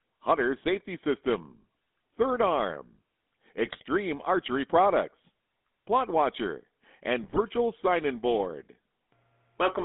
Hunter Safety System, Third Arm, Extreme Archery Products, Plot Watcher, and Virtual Sign-In Board. Welcome